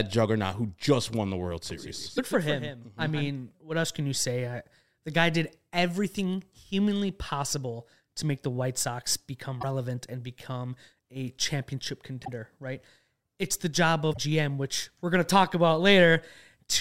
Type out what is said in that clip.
juggernaut who just won the World Series? Good for him. Mm-hmm. I mean, what else can you say? I, the guy did everything humanly possible to make the White Sox become relevant and become a championship contender, right? It's the job of GM, which we're going to talk about later, to